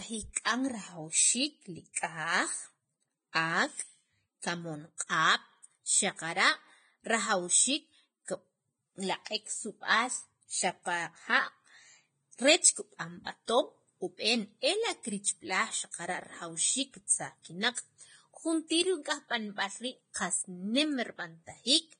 k'an rajawxiik li k'aj, ak', kamoon q'ab' xaqara' rajawxiik kib' laq'ek su'b'al xapa' ja'q rech kib'an b'atoom ub'een ela' kirichb'ilaj xaqara' rajwxiik kitzaq kinaq' juntir li b'anb'al rii' qas nem rib'antajiik